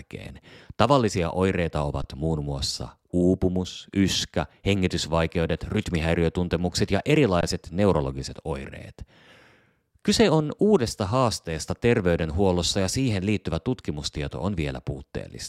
jälkeen. Tavallisia oireita ovat muun muassa uupumus, yskä, hengitysvaikeudet, rytmihäiriötuntemukset ja erilaiset neurologiset oireet. Kyse on uudesta haasteesta terveydenhuollossa ja siihen liittyvä tutkimustieto on vielä puutteellista.